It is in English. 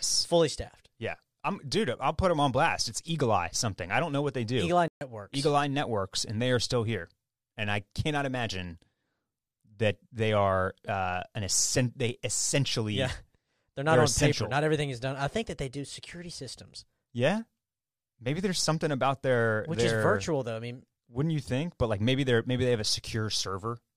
Yes, fully staffed. Yeah, I'm dude. I'll put them on blast. It's Eagle Eye something. I don't know what they do. Eagle Eye Networks. Eagle Eye Networks, and they are still here. And I cannot imagine that they are uh, an essent. They essentially. Yeah. They're not they're on essential. paper. Not everything is done. I think that they do security systems. Yeah. Maybe there's something about their which their, is virtual though. I mean, wouldn't you think? But like maybe they're maybe they have a secure server